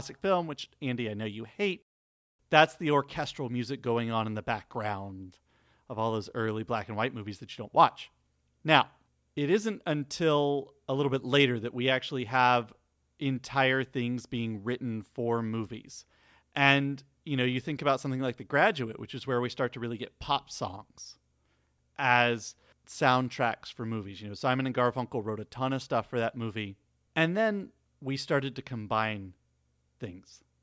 film, which Andy, I know you hate, that's the orchestral music going on in the background of all those early black and white movies that you don't watch. Now, it isn't until a little bit later that we actually have entire things being written for movies. And, you know, you think about something like The Graduate, which is where we start to really get pop songs as soundtracks for movies. You know, Simon and Garfunkel wrote a ton of stuff for that movie. And then we started to combine things,